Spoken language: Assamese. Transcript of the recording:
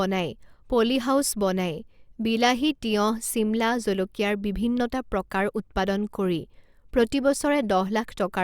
বনাই, পলী হাউচ বনাই বিলাহী, তিয়ঁহ, ছিমলা জলকীয়াৰ বিভিন্নটা প্ৰকাৰ উৎপাদন কৰি প্ৰতি বছৰে দহ লাখ টকাৰ